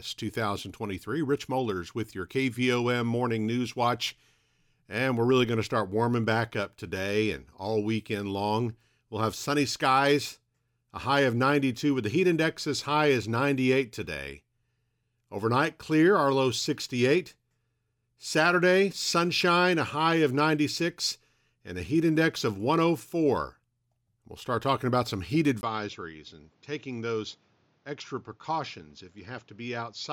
2023. Rich Mollers with your KVOM Morning News Watch. And we're really going to start warming back up today and all weekend long. We'll have sunny skies, a high of 92 with the heat index as high as 98 today. Overnight clear, our low 68. Saturday, sunshine, a high of 96, and a heat index of 104. We'll start talking about some heat advisories and taking those extra precautions if you have to be outside.